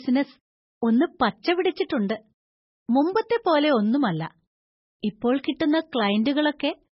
Business ഒന്ന് പച്ചപിടിച്ചിട്ടുണ്ട്. മുമ്പത്തെ പോലെ ഒന്നും അല്ല; ഇപ്പോൾ കിട്ടുന്ന ക്ലയന്‍റുകളൊക്കെ